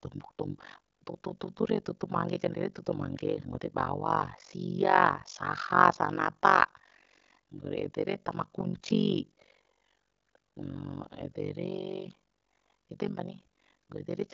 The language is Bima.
tumbuk tumbu tutu tutu re tutu mangge kande re tutu mangge nggo ede bawa sia saha sanata nggori ede re tama kunci ede re edempani nggo ede re